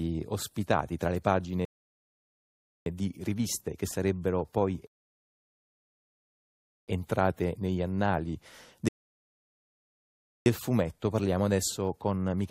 ospitati tra le pagine di riviste che sarebbero poi entrate negli annali del fumetto. Parliamo adesso con Michele